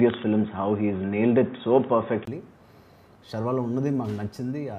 previous films how he's nailed it so perfectly శర్వాలో ఉన్నది మాకు నచ్చింది ఆ